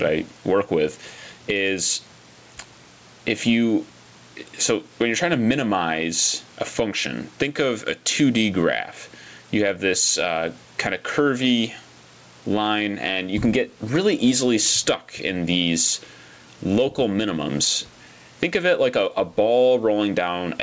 I work with, is if you so when you're trying to minimize a function, think of a 2D graph. You have this uh, kind of curvy line, and you can get really easily stuck in these local minimums. Think of it like a, a ball rolling down a